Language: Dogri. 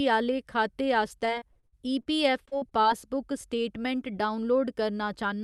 आह्‌ले खाते आस्तै ईपीऐफ्फओ पासबुक स्टेटमैंट डाउनलोड करना चाह्न्नां